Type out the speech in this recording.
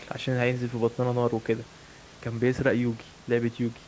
عشان هينزل في بطننا نار وكده كان بيسرق يوجي لعبة يوجي